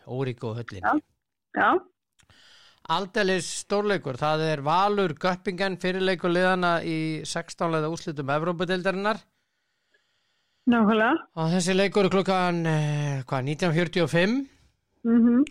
Óriku og Höllinu. Já, já. Aldelis stórleikur, það er Valur Göppingen fyrirleikulegana í 16. úslutum Evrópadeildarinnar Nákvæmlega og þessi leikur er klukkan hva, 19.45 mm -hmm.